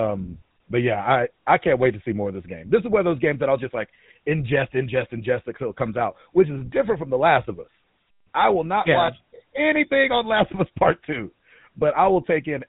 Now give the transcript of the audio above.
um, but yeah, I I can't wait to see more of this game. This is one of those games that I'll just like ingest, ingest, ingest until it comes out, which is different from The Last of Us. I will not yeah. watch anything on Last of Us Part Two, but I will take in